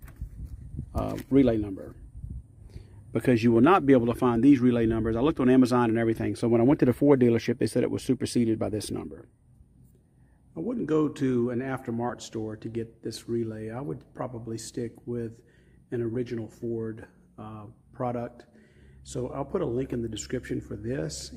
uh, relay number because you will not be able to find these relay numbers. I looked on Amazon and everything. So when I went to the Ford dealership, they said it was superseded by this number. I wouldn't go to an aftermarket parts store to get this relay. I would probably stick with an original Ford uh, product. So I'll put a link in the description for this.